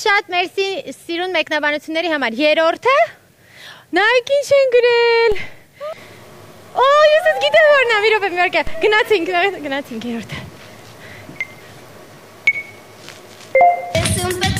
շատ մերսի սիրուն մեկնաբանությունների համար։ Երորդը նայեք ինչ են գրել։ Օ, ես ես գիտեմ որն է, մի րոպե, մի րոպե։ Գնացինք, գնացինք երորդը։